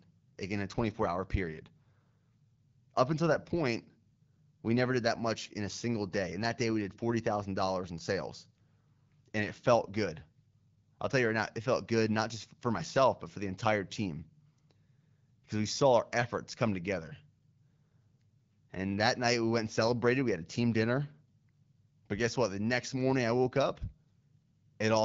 Again, in a 24-hour period. Up until that point, we never did that much in a single day. And that day, we did forty thousand dollars in sales, and it felt good. I'll tell you right now, it felt good not just for myself, but for the entire team because we saw our efforts come together. And that night we went and celebrated. We had a team dinner. But guess what? The next morning I woke up, it all